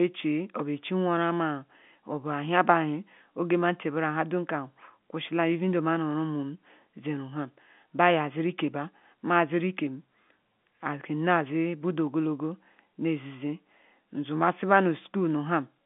neche obu ochi nwarama obu haba ahu ihemati even though mena umu zeruham bah zah ziri keba mah ziri kem ake nazi budu ogologo nezeze nzuma si ba nu school nu ham